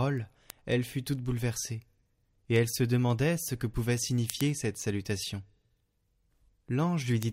parole, elle fut toute bouleversée, et elle se demandait ce que pouvait signifier cette salutation. L'ange lui dit